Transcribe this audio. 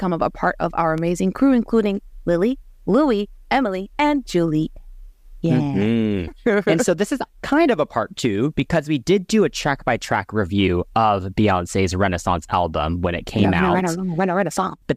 become a part of our amazing crew, including Lily, Louie, Emily, and Julie. Mm-hmm. Yeah. Mm-hmm. and so this is kind of a part two because we did do a track by track review of Beyonce's Renaissance album when it came out. Renaissance. But